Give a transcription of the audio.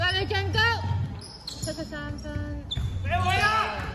强哥，七十三分，别回啊！